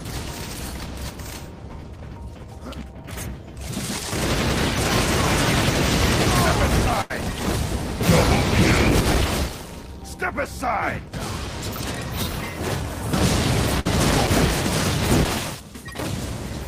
beside!